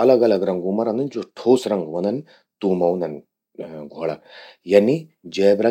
अलग अलग रंगों मां रौंदन, ज्वो ठोस रंग व्हंदन, तूंमा उंदन घ्वोड़ा। तनि जेबरा